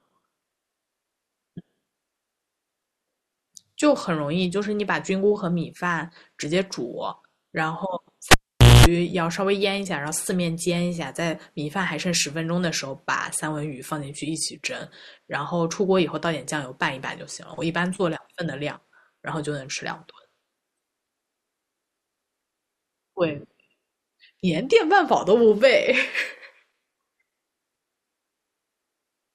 就很容易，就是你把菌菇和米饭直接煮，然后三鱼要稍微腌一下，然后四面煎一下，在米饭还剩十分钟的时候，把三文鱼放进去一起蒸，然后出锅以后倒点酱油拌一拌就行了。我一般做两份的量，然后就能吃两顿。对，连电饭煲都不备。